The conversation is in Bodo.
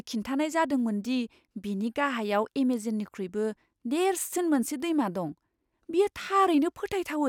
खिन्थानाय जादोंमोन दि बेनि गाहायाव एमेजननिख्रुइबो देरसिन मोनसे दैमा दं। बेयो थारैनो फोथायथावै!